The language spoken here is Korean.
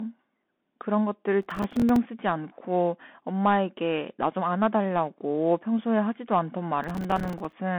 그런 것들 다 신경 쓰지 않고 엄마에게 나 좀 안아달라고 평소에 하지도 않던 말을 한다는 것은